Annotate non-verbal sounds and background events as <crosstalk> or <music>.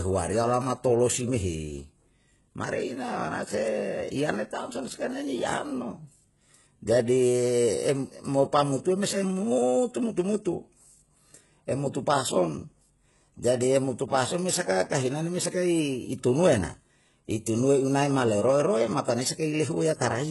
perehuariyo lamato losi me hi maraina anase iyanee tam sa sikaneni yanno. Jadi <hesitation> mo pamutue me semmutu mutu mutu mutu, emutu pason. jadie emutu pason me saka kahinane me sakai i tunue na, itunue inai maleroe roe matanese ke lehuweya taraiye.